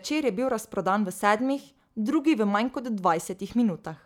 večer je bil razprodan v sedmih, drugi v manj kot dvajsetih minutah.